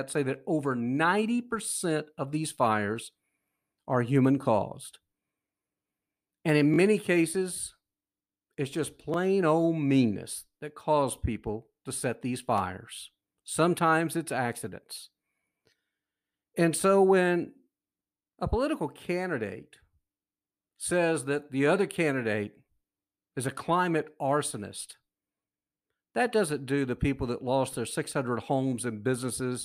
say that over 90% of these fires are human caused. And in many cases, it's just plain old meanness that caused people to set these fires. Sometimes it's accidents. And so when a political candidate says that the other candidate is a climate arsonist, that doesn't do the people that lost their 600 homes and businesses,